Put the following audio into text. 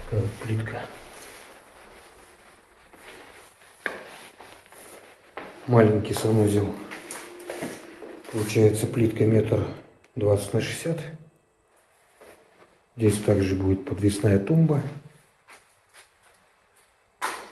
плитка. Маленький санузел. Получается плитка метр двадцать на шестьдесят. Здесь также будет подвесная тумба.